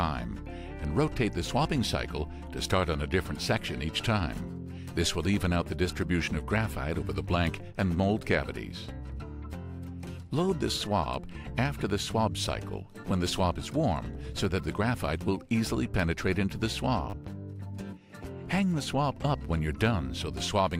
time and rotate the swabbing cycle to start on a different section each time. This will even out the distribution of graphite over the blank and mold cavities. Load the swab after the swab cycle when the swab is warm so that the graphite will easily penetrate into the swab. Hang the swab up when you're done so the swabbing